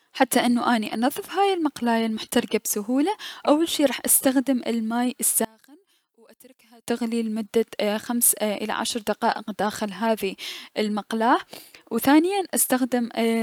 حتى انو اني انظف هاي المقلاية المحتركة بشهولة، اول شي راح استخدم الماي الساخن و اتركها تغلي لمدة تقريبا خمس لعشر دقائق داخل هذي المقلاه، و ثانيا استخدم